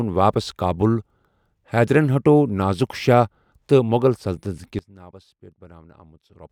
واپس کابُل، حیدرن ہَٹو نازک شاہ تہٕ مغل سلطنت کِس ناوس پٮ۪ٹھ بناونہٕ آمژٕ